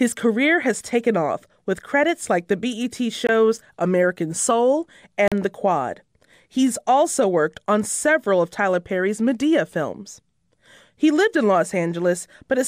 His career has taken off with credits like the BET shows American Soul and The Quad. He's also worked on several of Tyler Perry's Medea films. He lived in Los Angeles, but has